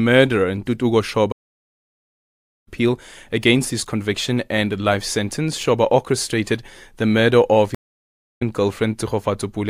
murderer Ntuthuko Shoba's appeal against his conviction and life sentence. Shoba orchestrated the murder of girlfriend Tshegofatso Pule